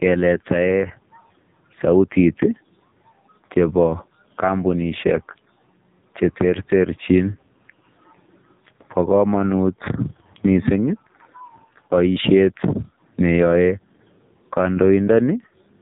keletaen sautishek chebo kambunishek cheterterchin ba kamanut mising baishet neyae kandoindani